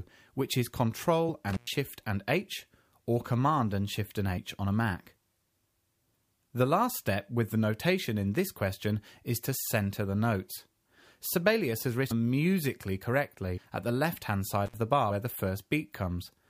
which is Control Shift and H, or Command and Shift and H on a Mac. The last step with the notation in this question is to center the notes. Sibelius has written them musically correctly at the left hand side the bar where the first beat comes,